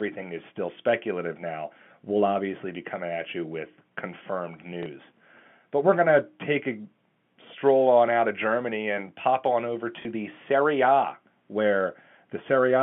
everything is still speculative now, we'll obviously be coming at you with confirmed news. But we're going to take a stroll on out of Germany and pop on over to the Serie A, where the Serie A